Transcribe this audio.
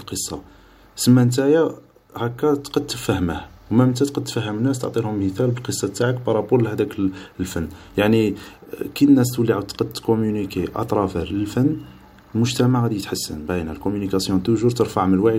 القصة سما نتايا هكا تقد تفهمه و مام نتا تقد تفهم الناس تعطيهم مثال بالقصة تاعك بار رابور لهداك الفن يعني كي الناس تولي تقد تكومينيكي أ ترافار الفن المجتمع غادي يتحسن باينة الكومينيكاسيون توجور ترفع من وعي